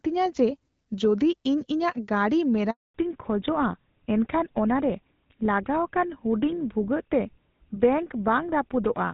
ᱛᱤᱧᱟᱹ ᱡᱮ, ᱡᱩᱫᱤ ᱤᱧ ᱤᱧᱟᱹᱜ ᱜᱟᱹᱰᱤ ᱢᱮᱨᱟᱢᱚᱛ ᱤᱧ ᱠᱷᱚᱡᱚᱜᱼᱟ ᱮᱱᱠᱷᱟᱱ ᱚᱱᱟᱨᱮ ᱞᱟᱜᱟᱣ ᱟᱠᱟᱱ ᱦᱩᱰᱤᱧ ᱵᱷᱩᱜᱟᱹᱜ ᱛᱮ ᱵᱮᱝᱠ ᱵᱟᱝ ᱨᱟᱹᱯᱩᱫᱚᱜᱼᱟ